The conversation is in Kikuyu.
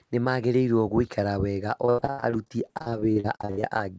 Nĩmagĩrĩirwo gũikara wega o ta aruti a wĩra arĩa angĩ